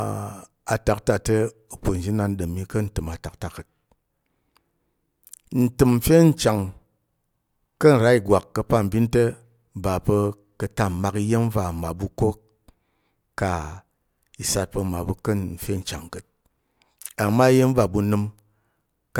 a tak ta te uponzhinan ɗom mi ka̱ ntəm a tak ta ka̱t. Ntəm nfe nchang ka̱ nra ìgwak ka̱ pambin te, ba pa̱ ka̱ tak mmak iya̱m va̱ mmaɓu ka̱ ka i sat pa̱ mmaɓu ka̱ nfe nchang ka̱t. Ama iya̱m va̱ mmaɓu nəm